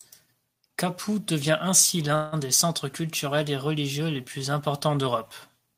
Capoue devient ainsi l’un des centres culturels et religieux les plus importants d’Europe.